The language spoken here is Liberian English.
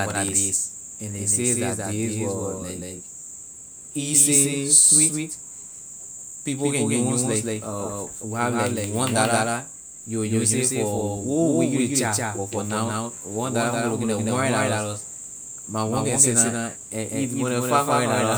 about their days and they say la day was like easy sweet people can use like we have like one dollar you will use it for whole week you ley child but for now one dollar almost looking like hundred dollar my one can sit down and eat more than five hudred